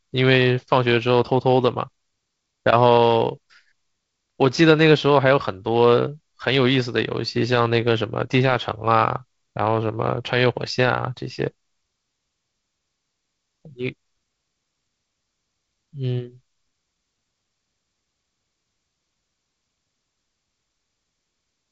因为放学之后偷偷的嘛。然后我记得那个时候还有很多很有意思的游戏，像那个什么地下城啊，然后什么穿越火线啊这些。你嗯，